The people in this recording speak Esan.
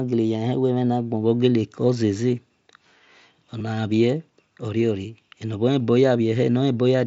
yanyale wel emhe na gboona eke oze ze ona gha bie oriore onor bhor lebor ya bhie ye ba yar